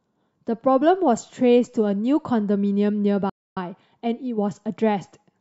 the problem was traced to a new condominium nearby and it was addressed